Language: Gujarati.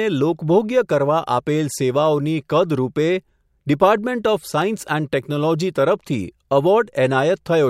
લોકભોગ્ય કરવા આપેલ સેવાઓની કદરુપે department of science and technology તરફથી, એવોર્ડ એનાયત થયો